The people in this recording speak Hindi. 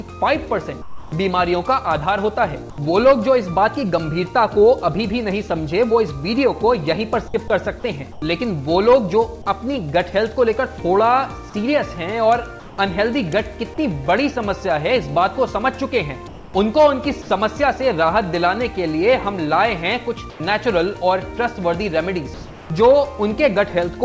95 परसेंट बीमारियों का आधार होता है वो लोग जो इस बात की गंभीरता को अभी भी नहीं समझे वो इस वीडियो को यहीं पर स्किप कर सकते हैं लेकिन वो लोग जो अपनी गट हेल्थ को लेकर थोड़ा सीरियस हैं और अनहेल्दी गट कितनी बड़ी समस्या है इस बात को समझ चुके हैं उनको उनकी समस्या से राहत दिलाने के लिए हम लाए हैं कुछ नेचुरल और ट्रस्टवर्दी रेमेडीज जो उनके गट हेल्थ